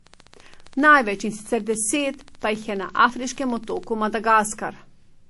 Največ, in sicer deset, pa jih je na afriškem otoku Madagaskar.